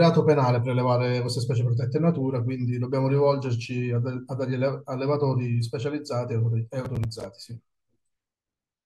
reato penale prelevare queste specie protette in natura, quindi dobbiamo rivolgerci a, de- a degli alle- allevatori specializzati e autori- e autorizzati, sì.